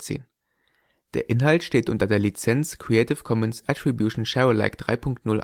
Inhalt steht unter der Lizenz Creative Commons Attribution Share Alike 3 Punkt 0